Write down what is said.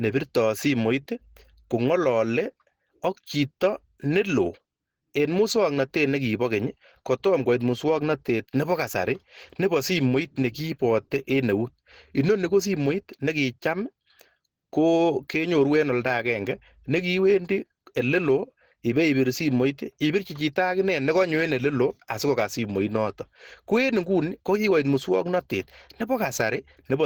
nebirei simoit kobirjin chi neloo akong'alaljin amuu simoini keboishe en kasarta Nebo Keny nekimomii keljin Nebo naet ab